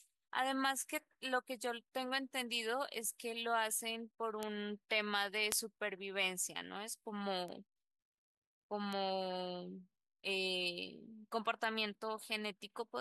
Además que lo que yo tengo entendido es que lo hacen por un tema de supervivencia, ¿no? Es como, como eh, comportamiento genético,